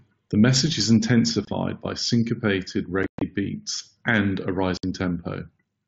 The message is intensified by syncopated Reggae beats, and a rising tempo.